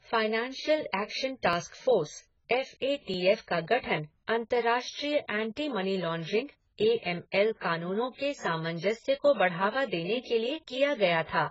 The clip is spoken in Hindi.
Financial action task force, F A T F का गठन अंतरराष्ट्रीय anti money laundering A M L कानूनों के सामंजस्य को बढ़ावा देने के लिए किया गया था।